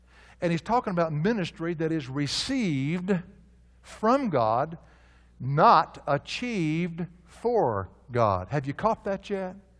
And he's talking about ministry that is received from God, not achieved for God. Have you caught that yet?